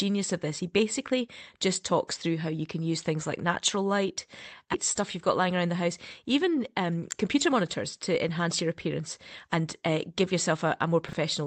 genius of this. He basically just talks through how you can use things like natural light, lights, stuff you've got lying around the house, even um, computer monitors to enhance your appearance and uh, give yourself a, a more professional